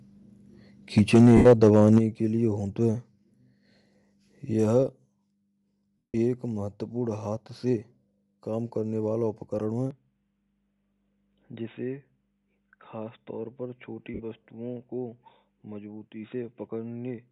kheenche ya dabaane ke lie hoato hay. Yheh ek hath se kaam krne walon upkaranon hay. Jisai khaastaur pe chhotee vaastu ko majabooti se pkadne